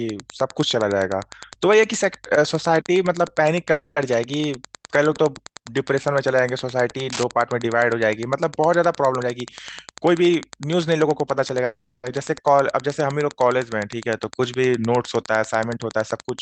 सब कुछ चला जाएगा तो वही है कि सोसाइटी मतलब पैनिक कर जाएगी कई लोग तो डिप्रेशन में चले जाएंगे सोसाइटी दो पार्ट में डिवाइड हो जाएगी मतलब बहुत ज्यादा प्रॉब्लम हो जाएगी कोई भी न्यूज नहीं लोगों को पता चलेगा जैसे कॉल अब जैसे हम ही लोग कॉलेज में हैं, ठीक है तो कुछ भी नोट्स होता है असाइनमेंट होता है सब कुछ